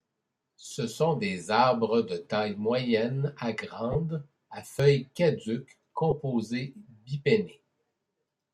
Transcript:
Ce sont des arbres de taille moyenne à grande, à feuilles caduques, composées bipennées.